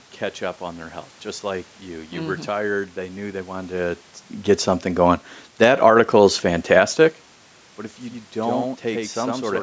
to catch up on their health, just like you. You mm-hmm. retired, they knew they wanted to get something going. That article is fantastic, but if you don't take some sort of